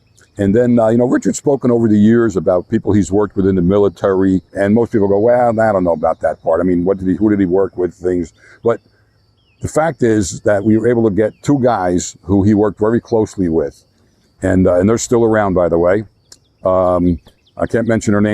And then, uh, you know, Richard's spoken over the years about people he's worked with in the military. And most people go, well, I don't know about that part. I mean, what did he, who did he work with, things. But the fact is that we were able to get two guys who he worked very closely with. And, uh, and they're still around, by the way. Um, I can't mention their names